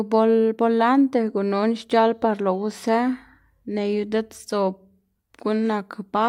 bol- bolante, gununa xc̲h̲al par lëꞌwu së, neyu diꞌt sdzob guꞌn nak bas